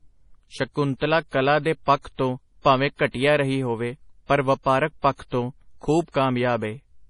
ਸ਼ਕੁੰਤਲਾ ਕਲਾ ਦੇ ਪੱਖ ਤੋਂ ਭਾਵੇਂ ਘਟੀਆ ਰਹੀ ਹੋਵੇ, ਪਰ ਵਪਾਰਕ ਪੱਖ ਤੋਂ ਖੂਬ ਕਾਮਯਾਬ ਏ.